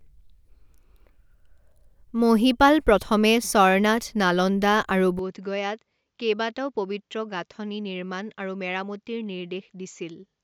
মহিপাল প্ৰথমে সৰনাথ নালন্দা আৰু বোধগয়াত কেইবাটাও পৱিত্ৰ গাঁথনি নিৰ্মাণ আৰু মেৰামতিৰ নিৰ্দেশ দিছিল।